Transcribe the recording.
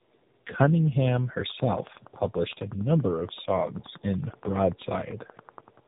Cunningham herself published a number of songs in "Broadside".